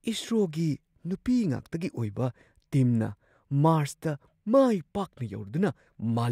ꯏꯁꯔꯣꯒꯤ ꯅꯨꯄꯤ ꯉꯥꯛꯇꯒꯤ ꯑꯣꯏꯕ ꯇꯤꯝꯅ ꯃꯥꯔꯁꯇ ꯃꯥꯏ ꯄꯥꯛꯅ ꯌꯧꯔꯗꯨꯅ